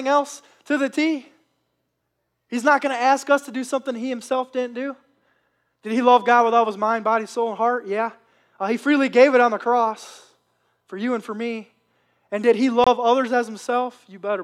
else to the T? He's not going to ask us to do something he himself didn't do. Did he love God with all his mind, body, soul, and heart? Yeah. Uh, he freely gave it on the cross for you and for me. And did he love others as himself? You better